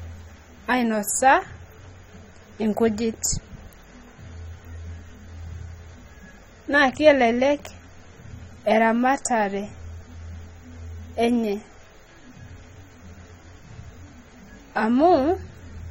ainosa inkujit naa kelek eramatare enye amu